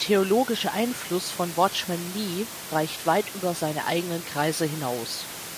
theologische Einfluss von Watchman Nee reicht weit über seine eigenen Kreise hinaus.